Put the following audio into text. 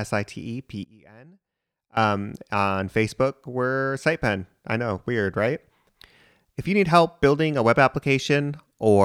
S I T E P E N. Um, on Facebook, we're SitePen. I know, weird, right? If you need help building a web application